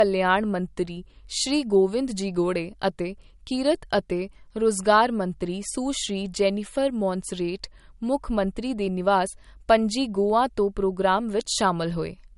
ਕਲਿਆਣ ਮੰਤਰੀ ਸ਼੍ਰੀ ਗੋਵਿੰਦ ਜੀ ਗੌੜੇ ਅਤੇ ਕਿਰਤ ਅਤੇ ਰੁਜ਼ਗਾਰ ਮੰਤਰੀ ਸੁਸ਼੍ਰੀ ਜੈਨੀਫ਼ਰ ਮੌਨਸਰੇਟ ਮੁੱਖ ਮੰਤਰੀ ਦੇ ਨਿਵਾਸ, ਪੱਣਜੀ, ਗੋਆ ਤੋਂ ਪ੍ਰੋਗਰਾਮ ਵਿਚ ਸ਼ਾਮਲ ਹੋਏ।